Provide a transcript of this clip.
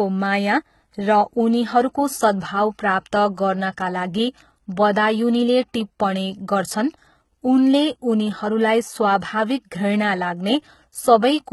माया र उनीहरूको सद्भाव प्राप्त गर्नाका लागि, बदायुनीले टिप्पणी गर्छन्, उनले उनीहरूलाई स्वाभाविक घृणा लाग्ने सबै